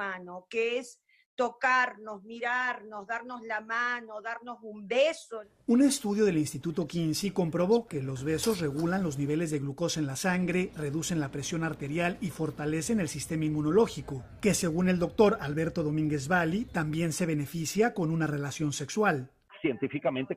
humano, que es tocarnos, mirarnos, darnos la mano, darnos un beso. Un estudio del Instituto Kinsey comprobó que los besos regulan los niveles de glucosa en la sangre, reducen la presión arterial y fortalecen el sistema inmunológico, que según el doctor Alberto Domínguez Vali, también se beneficia con una relación sexual. Científicamente